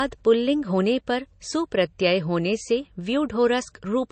बाद पुल्लिंग होने पर सु प्रत्यय होने से व्यूढोरस्कः रूप